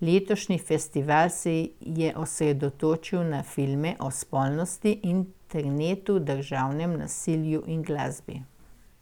Letošnji festival se je osredotočil na filme o spolnosti, internetu, državnem nasilju in glasbi.